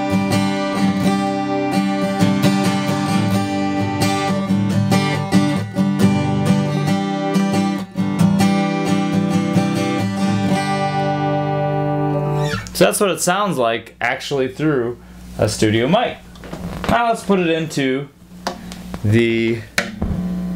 So that's what it sounds like actually through a studio mic. Now let's put it into the